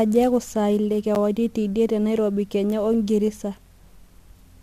eaku saa ile kewarie teidie tenairobi kenya ongirisa